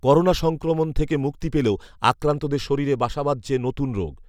corona সংক্রমণ থেকে মুক্তি পেলেও আক্রান্তদের শরীরে বাসা বাঁধছে নতুন রোগ